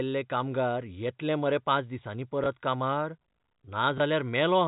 गेल्ले कामगार येतले मरे पांच दिसांनी परत कामार? नाजाल्यार मेलों